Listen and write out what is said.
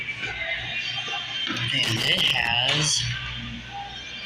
And it has